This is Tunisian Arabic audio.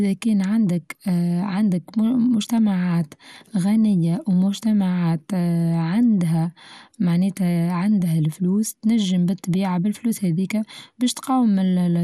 إذا كان عندك آآ عندك مچتمعات غنية ومچتمعات آآ عندها معناتها عندها الفلوس تنچم بالطبيعة بالفلوس هذيكا باش تقاوم